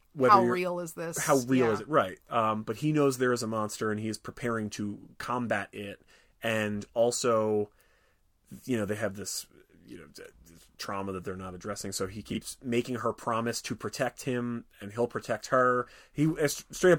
how real is this? How real yeah. is it? Right. Um, but he knows there is a monster and he is preparing to combat it. And also, you know, they have this, you know, trauma that they're not addressing. So he keeps making her promise to protect him and he'll protect her. He straight up